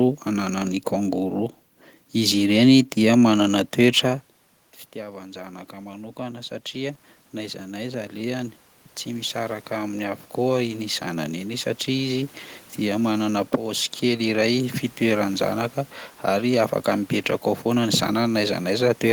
ananan'ny kangoroa: izy ireny dia manana toetra fitiavan-janaka manokana satria n'aiza n'aiza alehany tsy misaraka aminy avokoa iny zanany iny satria izy dia manana paosy kely iray fitoeran-janaka ary afaka mipetraka ao foana ny zanany n'aiza n'aiza